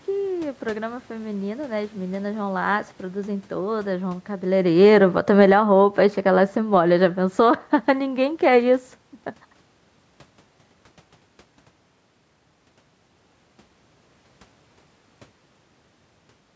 que o programa é feminino, né? As meninas vão lá, se produzem todas, vão no cabeleireiro, botam a melhor roupa e chega lá e se molha. Já pensou? Ninguém quer isso.